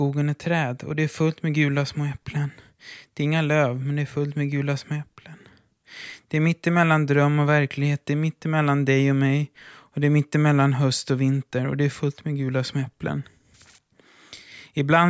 skogen ett träd och det är fullt med gula små äpplen. Det är inga löv, men det är fullt med gula små äpplen. Det är mitt emellan dröm och verklighet, det är mittemellan dig och mig och det är mitt emellan höst och vinter och det är fullt med gula som äpplen. Ibland